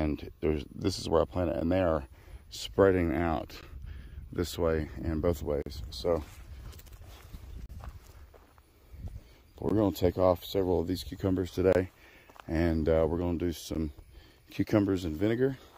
And there's this is where I planted, and they are spreading out this way and both ways. So But we're going to take off several of these cucumbers today. And uh, we're going to do some cucumbers and vinegar.